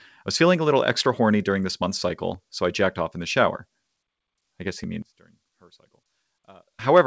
I was feeling a little extra horny during this month's cycle, so I jacked off in the shower. I guess he means during her cycle. Uh, however,